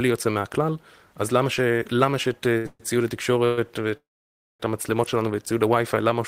יוצא מהכלל, אז למה, ש... למה שאת אה, ציוד התקשורת ואת המצלמות שלנו ואת ציוד הווי-פיי, למה